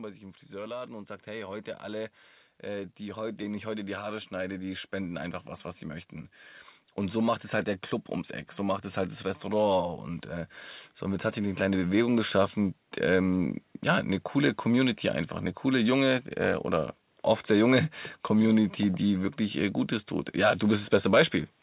bei sich im Friseurladen und sagt, hey, heute alle, äh, die heute, denen ich heute die Haare schneide, die spenden einfach was, was sie möchten. Und so macht es halt der Club ums Eck, so macht es halt das Restaurant und äh, so haben wir tatsächlich eine kleine Bewegung geschaffen, ähm, ja, eine coole Community einfach, eine coole junge äh, oder oft sehr junge Community, die wirklich äh, Gutes tut. Ja, du bist das beste Beispiel.